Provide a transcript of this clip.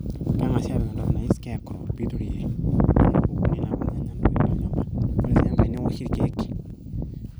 keng'asi apik entoki naji scarecrow piiture nena kukunik naaponu anya intokitin tolchamba ore sii enkae newoshi irkeek